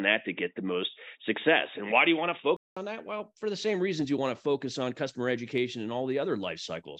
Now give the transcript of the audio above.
that to get the most success and why do you want to focus on that well for the same reasons you want to focus on customer education and all the other life cycles